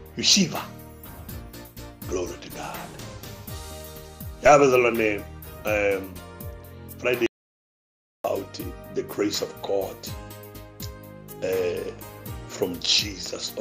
you shiver. Glory to God. Yeah, Bazarana, um, Friday, about the grace of God uh, from Jesus